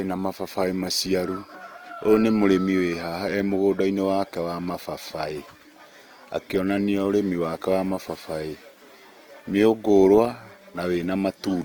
na mababaĩ maciaru, ũyũ nĩ mũrĩmi wĩ haha e mũgũnda-inĩ wake wa mababaĩ, akĩonania ũrĩmi wake wa mababaĩ, mĩngũrwa na wĩna matunda.